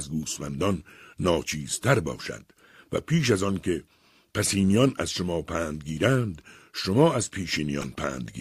از گوسفندان ناچیزتر باشد و پیش از آن که پسینیان از شما پند گیرند شما از پیشینیان پند